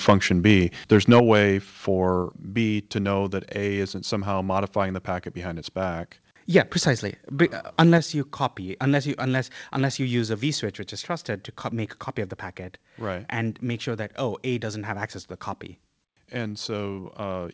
function B, there's no way for B to know that A isn't somehow modifying the packet behind its back. Yeah, precisely. Be, uh, unless you copy, unless you unless unless you use a vSwitch, which is trusted, to co- make a copy of the packet, right, and make sure that oh A doesn't have access to the copy. And so, uh,